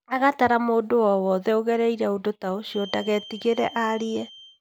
Agatara mũndũ o wothe ũgereire ũndũ ta ũcio ndagetigĩre arie.